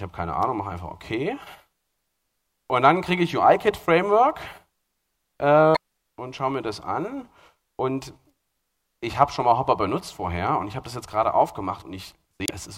habe keine Ahnung, mache einfach okay. Und dann kriege ich UIKit Framework äh, und schaue mir das an. Und ich habe schon mal Hopper benutzt vorher und ich habe das jetzt gerade aufgemacht und ich sehe, es ist